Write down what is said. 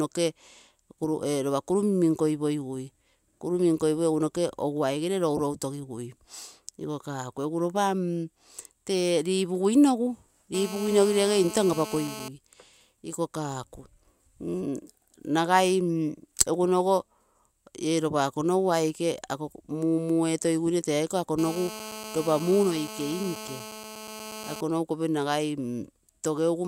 noke ropa kuru min, min koipogigui, noke oguai gere rouroutogugui, egu roba tee ripuguinogu, reege into an, apakogigui iko kaku, mm nagai, ee ropa ako nogu aike mumu etogiguine tee aike akonogu ropa muu noikei nke, ako nogu kopiro nagai, togeugu